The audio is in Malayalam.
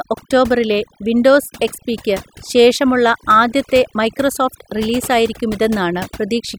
ഒക്ടോബറിലെ വിൻഡോസ് എക്സ്പിക്ക് ശേഷമുള്ള ആദ്യത്തെ മൈക്രോസോഫ്റ്റ് റിലീസായിരിക്കുമിതെന്നാണ് പ്രതീക്ഷിക്കുന്നത്.